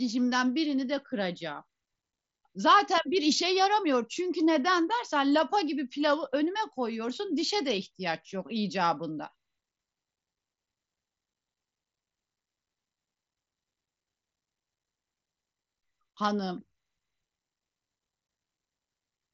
dişimden birini de kıracağım. Zaten bir işe yaramıyor. Çünkü neden dersen lapa gibi pilavı önüme koyuyorsun. Dişe de ihtiyaç yok icabında. Hanım,